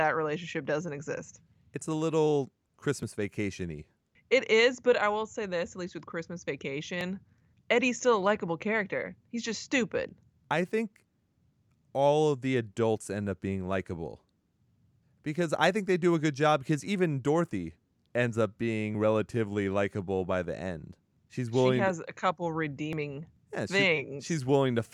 that relationship doesn't exist. It's a little Christmas vacationy. It is, but I will say this, at least with Christmas Vacation, Eddie's still a likable character. He's just stupid. I think all of the adults end up being likable. Because I think they do a good job because even Dorothy ends up being relatively likable by the end. She's willing. She has a couple redeeming yeah, she, she's willing to